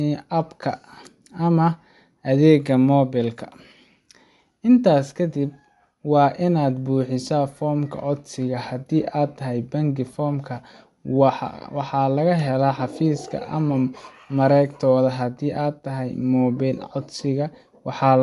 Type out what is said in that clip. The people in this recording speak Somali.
app-ka ama adeega moobilka. Intaas kadib, waa in aad buuxisaa foomka codsiga. Haddii ay tahay bangi, foomka waxaa laga helaa xafiiska ama mareegtooda. Haddii ay tahay moobil, codsiga waxaa